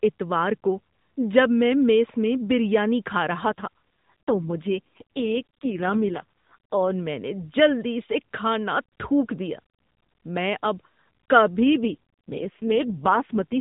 اتوار کو جب میں میس میں بریانی کھا رہا تھا تو مجھے ایک کیڑا ملا اور میں نے جلدی سے کھانا تھوک دیا۔ میں اب کبھی بھی میس میں باسمتی